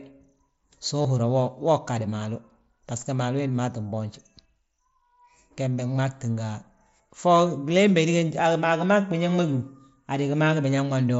so húri yaa wo gadu maalu. Basgo maalu wiindi maa tti boonji, gembe gmaa gtinga; Fo gleen béedi ge, a gi maag biñaŋ ma gíw, hadu gimaa gi biñaŋ ma ndooŋi.